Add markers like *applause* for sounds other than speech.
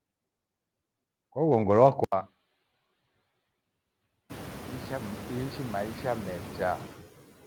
Kwaungu loa kwa *noise* iisham iishi maisha mecha.